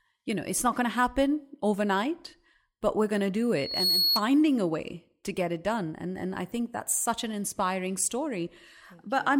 You know, it's not going to happen overnight, but we're going to do it and, and finding a way to get it done. And, and I think that's such an inspiring story. but I'm